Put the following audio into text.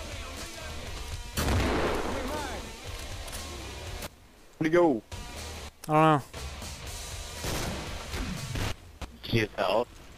Where'd he go? I don't know. He's out.